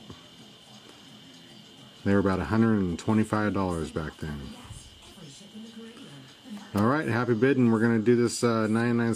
They were about $125 back then. Alright, happy bidding. We're going to do this uh, 99